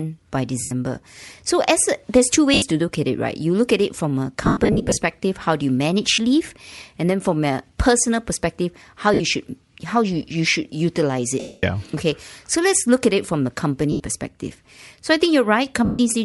by December. So as a, there's two ways to look at it, right? You look at it from a company perspective, how do you manage leave, and then from a personal perspective, how you should how you, you should utilize it. Yeah. Okay. So let's look at it from the company perspective. So I think you're right. Companies